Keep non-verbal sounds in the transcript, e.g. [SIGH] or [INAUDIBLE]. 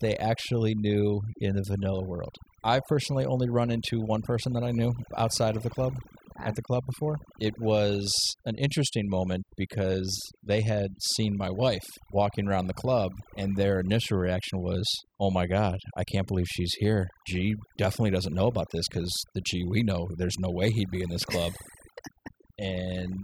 they actually knew in the vanilla world. I personally only run into one person that I knew outside of the club at the club before. It was an interesting moment because they had seen my wife walking around the club, and their initial reaction was, Oh my God, I can't believe she's here. G definitely doesn't know about this because the G we know, there's no way he'd be in this club. [LAUGHS] And